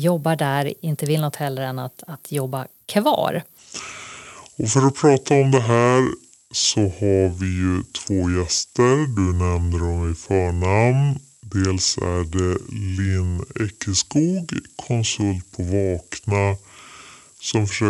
jobbar där inte vill något hellre än att, att jobba kvar. Och för att prata om det här så har vi ju två gäster, du nämnde dem i förnamn. Dels är det Linn Eckeskog, konsult på Vakna som